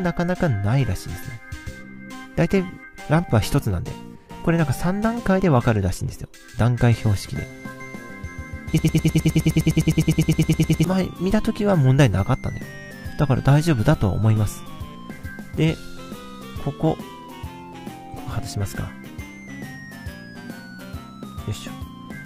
なかなかないらしいですね。だいたいランプは1つなんで、これなんか3段階でわかるらしいんですよ。段階標識で。いまあ、見た時は問題なかったね。だから大丈夫だとは思います。で、ここ、ここ外しますか。よいしょ。